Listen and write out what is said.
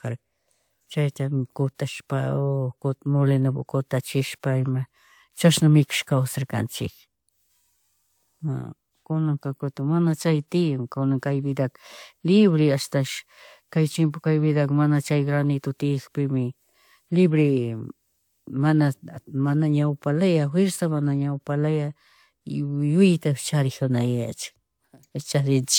chaytami kutashpa o molinopi kutashchishpa ima chasna mikushpa kawsarkanchika, ima kunanka kutin mana chay tiyan kuna kay vidaka libre ashta kay chipo kay vidaka mana chay granitu tiyakpimi. Libre mana mana ñawpalaya fuerza mana ñawpalaya yuyatapish charijuna yuyachik, charinchik.